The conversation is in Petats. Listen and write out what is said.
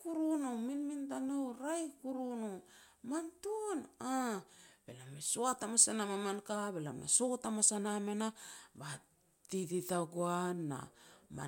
kuru no, minmin tanou e raeh kuru no." "Man tun", "Aah." Be lam e soat hamas e nam a min ka, be lam e sot hamas a nam e nah, ba titi tagoan na min